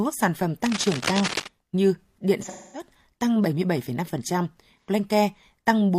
sản phẩm tăng trưởng cao như điện tăng 77,5%, Glenke tăng